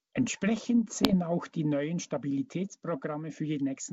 Entsprechend sehen auch die neuen Stabilitätsprogramme für die nächsten